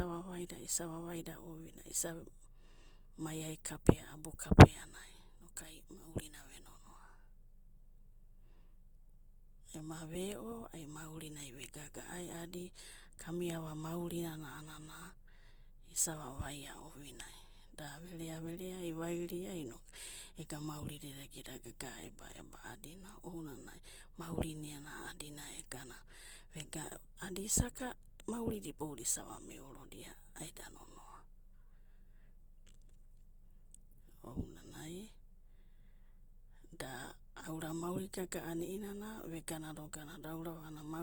vavaida isa vavaida ovinai, isa maiai kapea abu kapeanai nokai ai maurina ve'nonoa, ema ve'o ai maurina ve'gaga'a aeadi kamiava maurina isa vavai ovinai, da verea verea'ai o vairiai, inokai, ega maurida edaga eda gaga'a eba'eba ana'ounanai maurina iana a'adina eganava, vegana, adi'isaka maurida iboudada isa va meorodia, ai'da nonoa, ainanai, da aurava mauri gaga'ana i'iana veganado gando, aurava